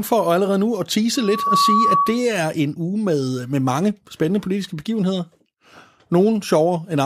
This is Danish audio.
for og allerede nu at tease lidt og sige, at det er en uge med, med mange spændende politiske begivenheder. Nogle sjovere end